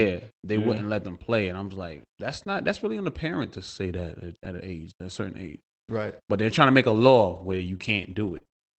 mm-hmm. they yeah. wouldn't let them play, and I am like, that's not. That's really on the parent to say that at, at an age, at a certain age. Right. But they're trying to make a law where you can't do it.